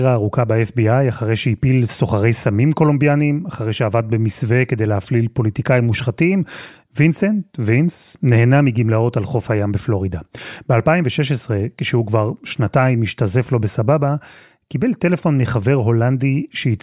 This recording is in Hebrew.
ארוכה ב-FBI, אחרי שהפיל סוחרי סמים קולומביאנים, אחרי שעבד במסווה כדי להפליל פוליטיקאים מושחתים, וינסנט, וינס, נהנה מגמלאות על חוף הים בפלורידה. ב-2016, כשהוא כבר שנתיים השתזף לו בסבבה, קיבל טלפון מחבר הולנדי שהציע